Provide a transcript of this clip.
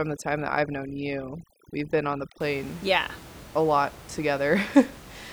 from the time that I've known you, we've been on the plane. Yeah. A lot together.